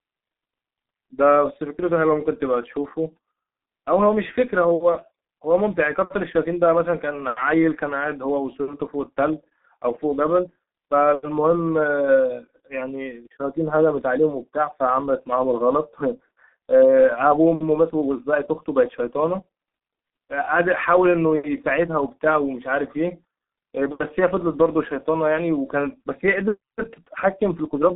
ده بس فكرته حلوه ممكن تبقى تشوفه او هو مش فكره هو هو ممتع يعني كتر الشياطين ده مثلا كان عيل كان قاعد هو واسرته فوق التل او فوق جبل فالمهم آه، يعني الشياطين هجمت عليهم وبتاع فعملت معاهم الغلط آه، ابوه وامه ماتوا وبقت اخته بقت شيطانه آه، قعد حاول انه يساعدها وبتاع ومش عارف ايه آه، بس هي فضلت برضه شيطانه يعني وكانت بس هي قدرت تتحكم في القدرات